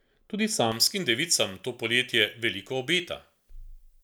Tudi samskim devicam to poletje veliko obeta.